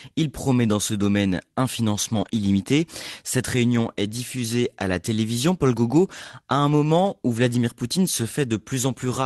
Il promet dans ce domaine un financement illimité. Cette réunion est diffusée à la télévision, Paul Gogo, à un moment où Vladimir Poutine se fait de plus en plus rare